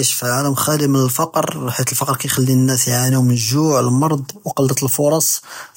פִּי עָלַם חָאלִי מִן פַּקֶּר חֵית פַּקֶּר כַּיִחַלִּי נַאס יְעַאנּיוּ מִן גּוּע וּמַרַאד וְקַלַّة פְּרָס